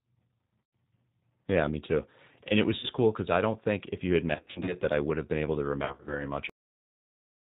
Yeah, me too. And it was just cool because I don't think if you had mentioned it that I would have been able to remember very much